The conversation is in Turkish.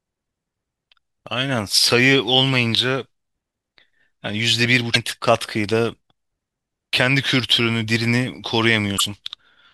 Aynen sayı olmayınca yani yüzde bir genetik katkıyla kendi kültürünü, dilini koruyamıyorsun.